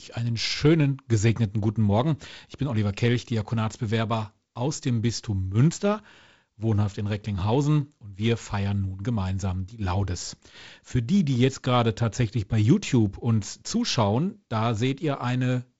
Einen schönen, gesegneten guten Morgen. Ich bin Oliver Kelch, Diakonatsbewerber aus dem Bistum Münster, wohnhaft in Recklinghausen und wir feiern nun gemeinsam die Laudes. Für die, die jetzt gerade tatsächlich bei YouTube uns zuschauen, da seht ihr eine